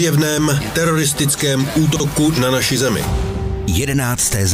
zjevném teroristickém útoku na naši zemi. 11.